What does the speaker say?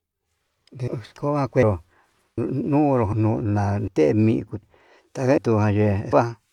nde escoba kuekanró nonro nola ndekute ni kuete ta jan tuu naye'e escoba.